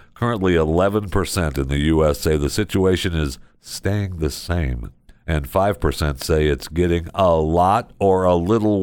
Currently, 11% in the U.S. say the situation is staying the same, and 5% say it's getting a lot or a little